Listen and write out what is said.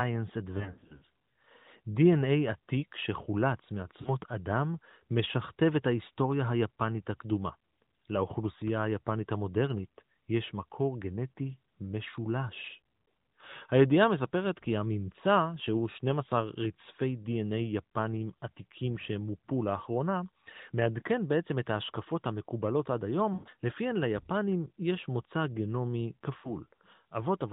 Science Advances. DNA עתיק שחולץ מעצמות אדם משכתב את ההיסטוריה היפנית הקדומה. לאוכלוסייה היפנית המודרנית יש מקור גנטי משולש. הידיעה מספרת כי הממצא, שהוא 12 רצפי DNA יפנים עתיקים שמופו לאחרונה, מעדכן בעצם את ההשקפות המקובלות עד היום, לפיהן ליפנים יש מוצא גנומי כפול. אבות